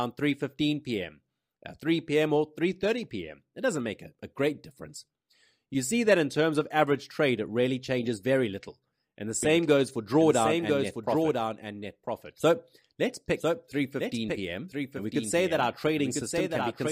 3.15 p.m., 3 p.m. Uh, or 3.30 p.m. It doesn't make a, a great difference. You see that in terms of average trade, it really changes very little, and the same goes for drawdown and net profit. So let's pick 3.15 p.m., and we could say that our trading system can be